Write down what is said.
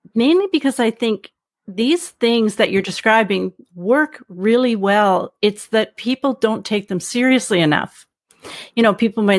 mainly because I think these things that you're describing work really well. It's that people don't take them seriously enough. You know, people might